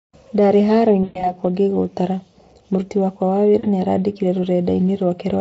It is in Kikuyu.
"Ndarĩ haroinĩ yaku ngĩgutara, mũruti wakwa wa wĩra" nĩarandĩkire rũrendainĩ rwake rwa